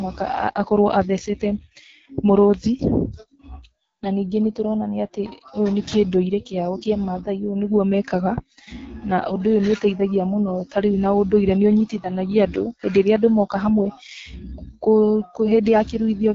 mũhaka akorwo athecete mũrũthi na na ningĩ nĩ tũrona ũyũ nĩ ũndũire wa kĩmathai, ũguo nĩguo mekaga, ũndũ nĩ ũteithagia mũno ta rĩu ũndũire nĩ ũnyitithanigia andũ hĩndĩ ĩrĩa andũ moka hamwe, hĩndĩ ya kũruithio